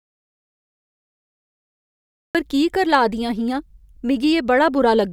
उप्पर की करलाऽ दियां हियां, मिगी एह् बड़ा बुरा